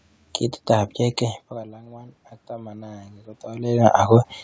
Ketitab JK411 kotolelion ago